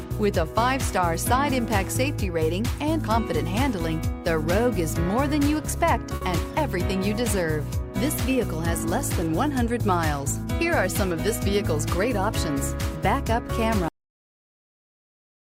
With a five-star side impact safety rating and confident handling, the Rogue is more than you expect and everything you deserve. This vehicle has less than 100 miles. Here are some of this vehicle's great options. Backup camera,